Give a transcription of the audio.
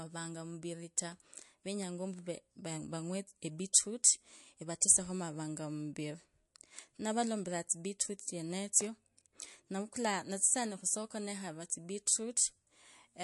umavanga mwimbili ta, venyanga ombu vanywe epituruiti evatasiakho amavanga, mwimbili, navaombiranya tsipituruiti tsenetso. Notsitsanga khusuka nekhava tsipituruiti,